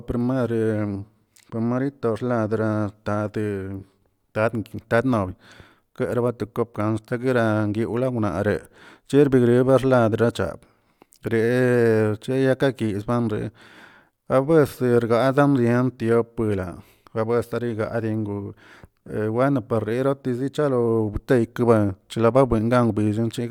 wapremere primarito xlagaa tade tadnob ter kop kangste gnan diorawnare cherbigre baxlap derachak trex chayakakichzban abuerzegdam gdamtiop wilaa gabuestiragakə weno parnira bichalo deykebuen lababuengan bui chiga